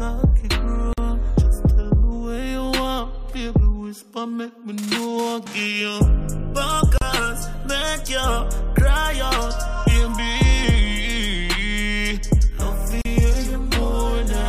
cocky grow. Just tell me where you want, baby, whisper, make me know. Give you buckles, make you cry out, in me. Love you more